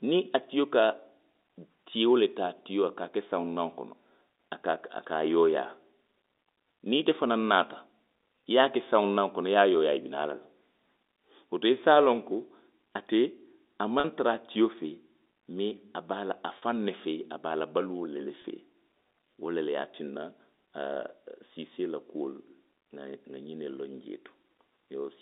Niŋ a tio ka tiyoo le taa, tiyoo a ka a ke sawundaŋo kono, a ka, a ka yooyaa, niŋ ite fanaŋ naata. i ye a ka sawundaŋo kono i ye a yooyaa, i bi naa la le. Woto i se a loŋ ko, ate, a maŋ tara a tio fee, mee a be a la, a be a faŋ ne fee, a be a la baluolu le fee. Wo le ye a tinna, aaa siisee la kuolu. nŋa, nŋa ňiŋ ne loŋ jee to. Iyoo.